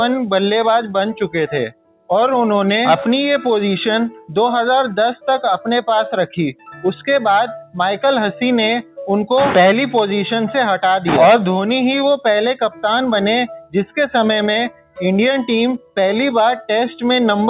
one बल्लेबाज बन चुके थे और उन्होंने अपनी ये पोजीशन 2010 तक अपने पास रखी उसके बाद माइकल हसी ने उनको पहली पोजीशन से हटा दिया और धोनी ही वो पहले कप्तान बने जिसके समय में इंडियन टीम पहली बार टेस्ट में नंबर